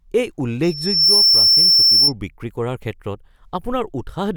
এই উল্লেখযোগ্য প্ৰাচীন চকীবোৰ বিক্ৰী কৰাৰ ক্ষেত্ৰত আপোনাৰ উৎসাহ